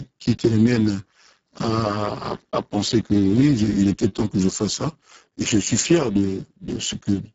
qui était la mienne a, pensé que oui, il était temps que je fasse ça. Et je suis fier de, ce que